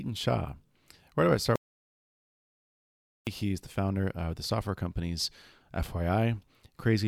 Hiten Shah. Where do I start he's the founder of the software companies FYI, Crazy